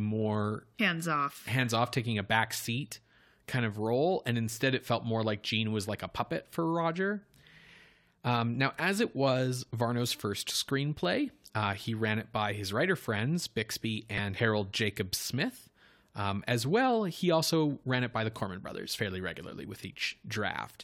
more hands off, hands off, taking a back seat kind of role, and instead it felt more like Gene was like a puppet for Roger. Um, now, as it was Varno's first screenplay, uh, he ran it by his writer friends Bixby and Harold Jacob Smith, um, as well, he also ran it by the Corman brothers fairly regularly with each draft,